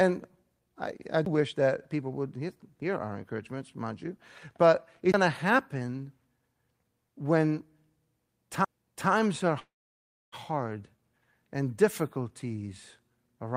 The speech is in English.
and I, I wish that people would hear our encouragements, mind you, but he going to happen when times are hard and difficulties